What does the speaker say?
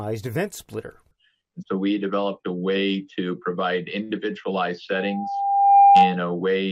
vent splitter. So we developed a way to provide individualized settings in a way